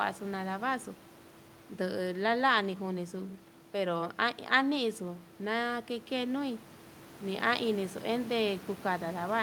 nadavaxu nduu lalani kunixu, pero anixo na'a kekenoi nii ainixu kuende ndadavana